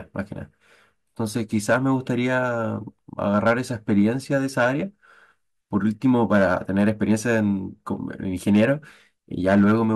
más que nada entonces, quizás me gustaría agarrar esa experiencia de esa área, por último, para tener experiencia en, como en ingeniero, y ya luego me